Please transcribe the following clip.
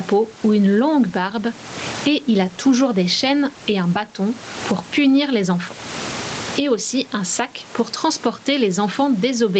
chapeau ou une longue barbe, et il a toujours des chaînes et un bâton pour punir les enfants, et aussi un sac pour transporter les enfants désobéissants.